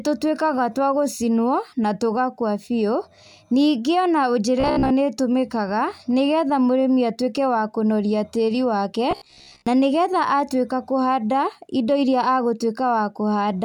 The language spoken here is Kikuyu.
tũtuĩkaga twa gũcinwo, na tũgakua biũ. Ningĩ ona njĩra ĩno nĩ ĩtũmĩkaga, nĩgetha mũrĩmi atuĩke wa kũnoria tĩri wake, na nĩgetha atuĩka kũhanda indo irĩa agatuĩka wa kũhanda,